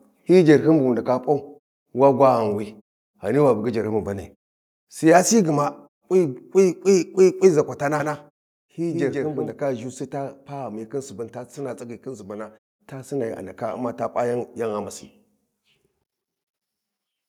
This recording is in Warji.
hyi jarhyin bu wu ndaka pau wa gwa ghanwi Ghani wa bugi jarhyin bu mbanai siyasi ta hyi jarhyun bu ndaka zhusi ta pa Ghani khin subana ta sina tsaghi khin subana ta sina ghi a ndaka umma ta pa ya ghamasi.